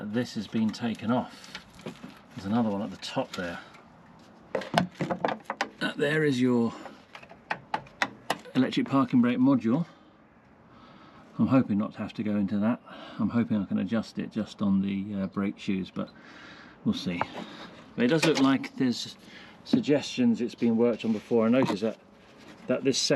this has been taken off. There's another one at the top there. That there is your electric parking brake module. I'm hoping not to have to go into that. I'm hoping I can adjust it just on the uh, brake shoes, but we'll see. But it does look like there's suggestions it's been worked on before. I noticed that that this